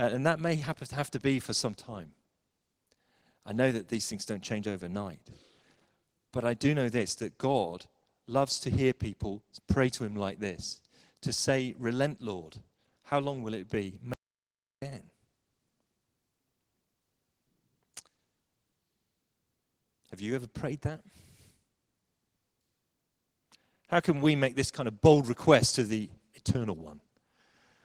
Uh, and that may have to be for some time. I know that these things don't change overnight. But I do know this that God loves to hear people pray to Him like this to say, Relent, Lord. How long will it be? Make again. Have you ever prayed that? How can we make this kind of bold request to the eternal one?